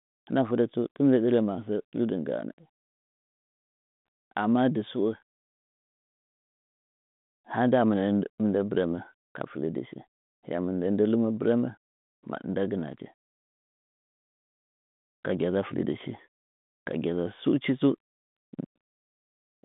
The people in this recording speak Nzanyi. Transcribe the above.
ndɨɗa fɚtɚ tsuu tɨmɨndɚ dɨrɚ masɚɚ ɗɨrdɨn ggaa nɚɚ amma dɨ sɨo ha nda mɨ nɚɚ mɨndɚ bɨrɚmɚ ka fɨlidɨ shi ndɨ lɨma bɨrɚmɚ nda gɨna chi ka gyaza fɚhdɨ shi ka gyaza sɨuchi tsu